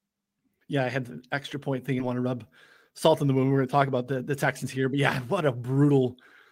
Yeah, I had the extra point thing in want to rub salt in the wound. we're going to talk about the, the Texans here, but yeah, what a brutal